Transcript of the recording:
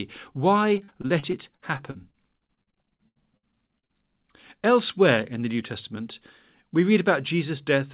Why let it happen? Elsewhere in the New Testament, we read about Jesus' death